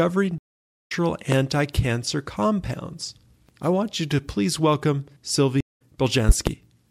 natural anti cancer compounds. I want you to please welcome Sylvie Beljanski.